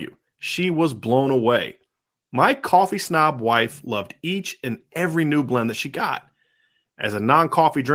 you, she was blown away. My coffee snob wife loved each and every new blend that she got. As a non coffee